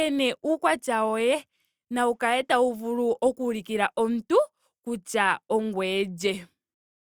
onkene uukwatya woye nawu kale tawu vulu okuulikila omuntu ongoye lye